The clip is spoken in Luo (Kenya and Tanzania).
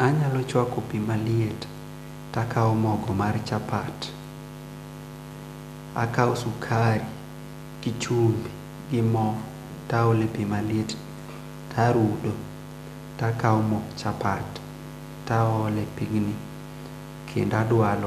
Anyalo chwako pii maliet ta kao mogo mar chapat akao sukari gi chumbi gi moo taole pii maliet tarudo takao mok chapat taole pigni kendo adwalo